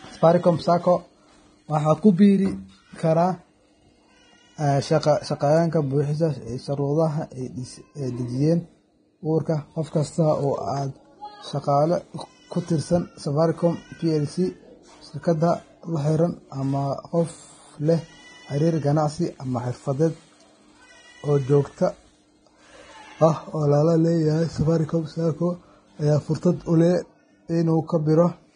Safaricom Sacco waxaa ku biiri kara shaqsiyaadka buuxiya shuruudaha ay dejisay ururkan. Qof kasta oo ah shaqaale ka tirsan Safaricom PLC, shirkadaha la xiriira, ama qof leh xiriir ganacsi ama xirfadeed oo joogto ah oo lala leeyahay Safaricom Sacco, ayaa fursad u leh inuu ku biiro.